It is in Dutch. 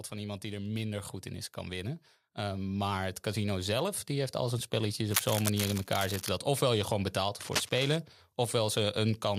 van iemand die er minder goed in is kan winnen. Ehm, maar het casino zelf, die heeft al zijn spelletjes op zo'n manier in elkaar zitten dat ofwel je gewoon betaalt voor het spelen, ofwel ze een kans